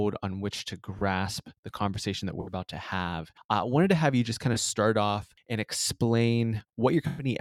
on which to grasp the conversation that we're about to have, uh, I wanted to have you just kind of start off and explain what your company